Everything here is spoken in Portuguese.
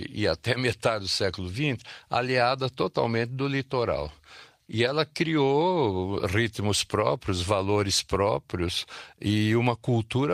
e até metade do século XX, aliada totalmente do litoral. E ela criou ritmos próprios, valores próprios e uma cultura